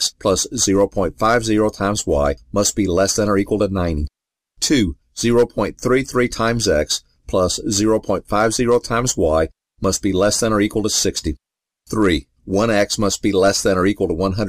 plus 0.50 times y must be less than or equal to 90. 2. 0.33 times x plus 0.50 times y must be less than or equal to 60. 3. 1x must be less than or equal to